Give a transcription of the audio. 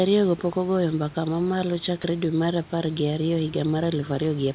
ariyogo pok ogoyo mbaka mamalo chakre dwe mar apar gi ariyo higa mar aluf ariyo gi